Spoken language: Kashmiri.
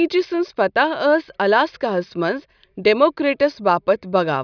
سنز فتح ٲس الاسکاہَس منٛز ڈیموکریٹس باپتھ بغاوت۔